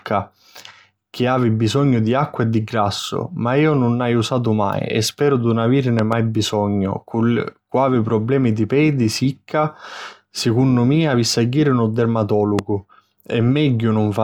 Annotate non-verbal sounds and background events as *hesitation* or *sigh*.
sicca chi havi bisognu di acqua e di grassu. Ma iu nun nn'haju usatu mai e speru di nun aviri mai bisognu. Cu *hesitation* Cu' havi problemi di peddi sicca, secunnu mia, avissi a jiri a lu dermatòlugu. E' megghiu nun